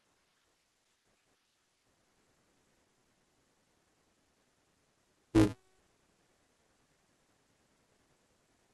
ừ.